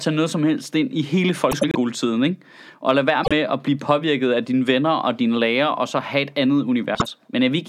tage noget som helst ind i hele folkeskoletiden, ikke? Og lade være med at blive påvirket af dine venner og dine lærer, og så have et andet univers. Men er vi ikke